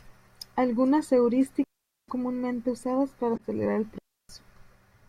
Algunas heurísticas comúnmente usadas para acelerar el proceso.